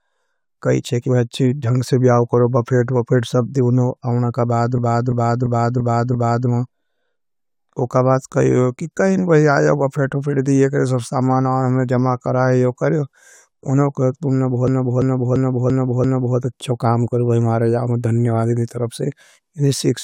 कहीचे कि ज़ंग से वियाव करो बफेट वफेट दिये करे, सब सामान आउन में जमा कराये यो करे। उन्हों करे तुमने बहुत अच्छा काम करे, वही मारे जावन धन्यवादी नी तरप से, इनसीक्सीले